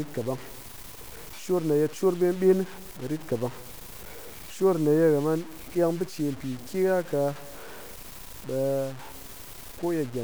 ritka ɓang, chor me ye chor ɓenɓen ni ɓe rika ɓang, chor meye ha man eng biche pi keha ka ɓe ko ye gyem